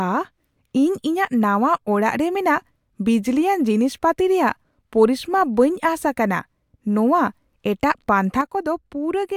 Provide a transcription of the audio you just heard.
ᱵᱟᱦ, ᱤᱧ ᱤᱧᱟᱹᱜ ᱱᱟᱣᱟ ᱚᱲᱟᱜ ᱨᱮ ᱢᱮᱱᱟᱜ ᱵᱤᱡᱽᱞᱤᱭᱟᱱ ᱡᱤᱱᱤᱥ ᱯᱟᱹᱛᱤ ᱨᱮᱭᱟᱜ ᱯᱚᱨᱤᱥᱢᱟᱹ ᱵᱟᱹᱧ ᱟᱸᱥ ᱟᱠᱟᱱᱟᱼ ᱱᱚᱶᱟ ᱮᱴᱟᱜ ᱯᱟᱱᱛᱷᱟ ᱠᱚᱫᱚ ᱯᱩᱨᱟᱹ ᱜᱮ